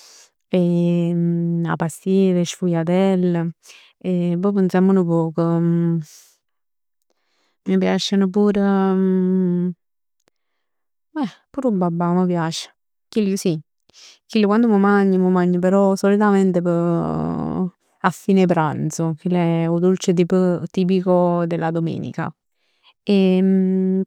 'A pastier, 'e sfugliatell. E pò pensamm nu poc. M' piaceno pur eh pur 'o babà m' piac. Chill sì, chill quann m'o magn, m'o magn però solitamente p' a fine pranzo. Chill è 'o dolce tipo tipico della domenica.